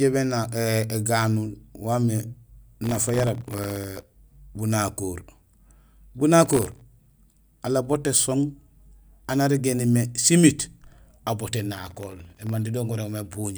béganul waamé nafa yara bunakoor; bunakoor, alá boot ésooŋ aan arégénimé simiit aw boot énakool. Ēmanding do gurégémé buña,